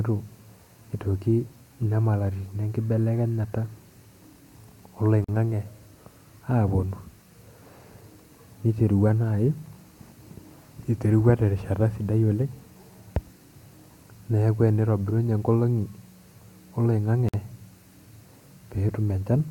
itoki inyamalaritin enkibelekenyata oloing'ang'e aponu niterua naaji iterua terishata sidai oleng neeku enitobirunye inkolong'i oloing'ang'e peetum enchan